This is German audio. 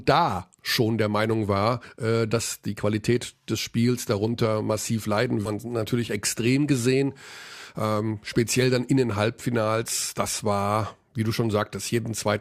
da schon der Meinung war, äh, dass die Qualität des Spiels darunter massiv leiden man natürlich extrem gesehen, ähm, speziell dann in den Halbfinals. Das war wie du schon sagtest, jeden zweiten